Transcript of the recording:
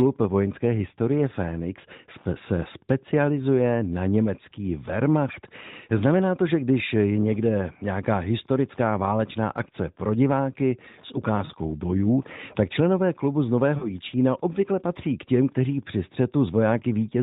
klub vojenské historie Fénix se specializuje na německý Wehrmacht. Znamená to, že když je někde nějaká historická válečná akce pro diváky s ukázkou bojů, tak členové klubu z Nového Jičína obvykle patří k těm, kteří při střetu s vojáky vítězných